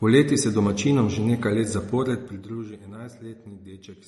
Poleti se domačinom že nekaj let zapored pridruži enajstletni deček